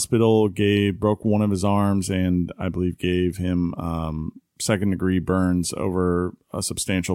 hospital, gave broke one of his arms, and I believe gave him um, second degree burns over a substantial